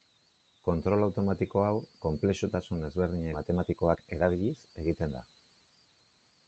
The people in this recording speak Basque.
Kontrol automatiko hau konplexutasun ezberdineko matematikoak erabiliz egiten da.